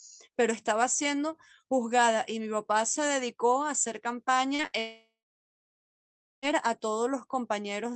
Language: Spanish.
pero estaba siendo juzgada y mi papá se dedicó a hacer campaña, ver a todos los compañeros